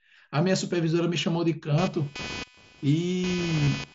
a minha supervisora me chamou de canto e